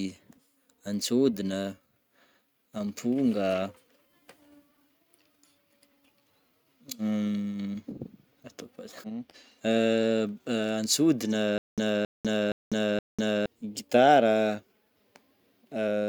antsôdina, amponga, antsodina, gitara,